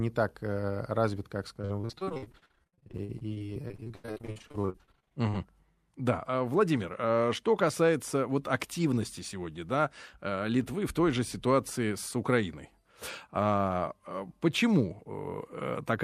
не так э, развит, как, скажем, в Эстонии, и, и играет меньшую роль. Угу. Да, а, Владимир, а, что касается вот активности сегодня, да, э, Литвы в той же ситуации с Украиной. А, а, почему э, такая